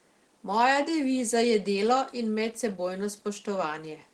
Moja deviza je delo in medsebojno spoštovanje.